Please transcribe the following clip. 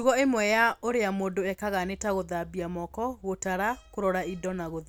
ĩmwe ya ũrĩa mũndũ ekaga nĩ ta gũthambia moko, gũtara, kũrora indo na